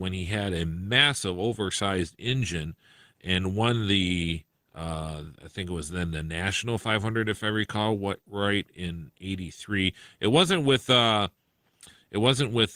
when he had a massive oversized engine and won the uh, I think it was then the National 500 if I recall what right in 83. It wasn't with uh, it wasn't with